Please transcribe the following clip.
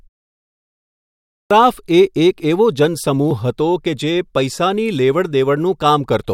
શરાફ એ એક એવો જનસમૂહ હતો કે જે પૈસાની લેવડ દેવડનું કામ કરતો.